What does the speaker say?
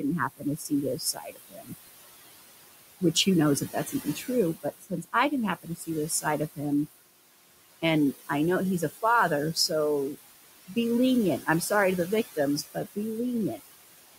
didn't happen to see this side of him, which who knows if that's even true, but since I didn't happen to see this side of him, and I know he's a father, so be lenient. I'm sorry to the victims, but be lenient.